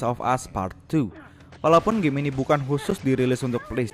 of Us Part 2. Walaupun game ini bukan khusus dirilis untuk PlayStation